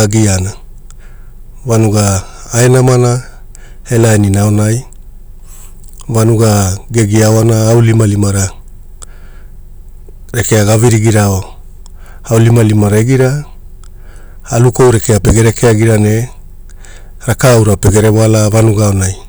agiana vanuga ae namana e lainina aonai vanuga gegia aoana aunilimalimara rekea ga virigirao aunilimalimara egira alukou rekea pegere keagira ne rakaura pegere wala vanuga aonai